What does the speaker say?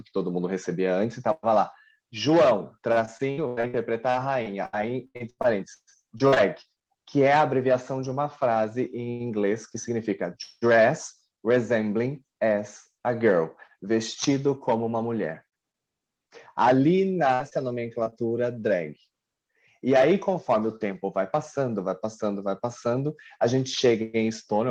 que todo mundo recebia antes e estava lá João, tracinho, vai interpretar a rainha, aí entre parênteses, drag, que é a abreviação de uma frase em inglês que significa dress resembling as a girl, vestido como uma mulher. Ali nasce a nomenclatura drag. E aí, conforme o tempo vai passando, vai passando, vai passando, a gente chega em Estônia,